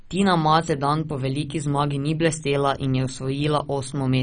Tina Maze dan po veliki zmagi ni blestela in je osvojila osmo